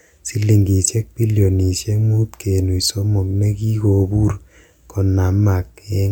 silingisiek bilionisiek mut kenuch somok, nekikobur konamab en